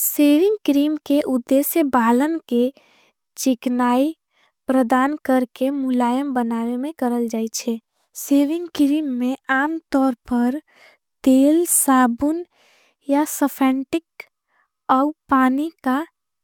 Saving cream के उदेसे बालन के चिकनाई प्रदान करके। मुलायम बनावे में करल जाईच्छे सेविंग क्रीम में आमतोर। पर तेल साबुन या सफन्टिक औव पानी का